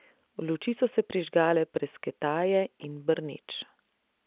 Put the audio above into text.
Luči so se prižgale prasketaje in brneč.